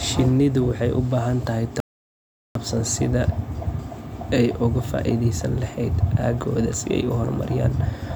Shinnidu waxay u baahan tahay saabsan sida ay uga faa'iidaysan lahayd aaggooda si ay u horumariyaan